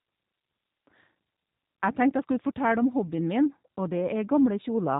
Jeg tenkte jeg skulle fortelle om hobbyen min, og det er gamle kjoler.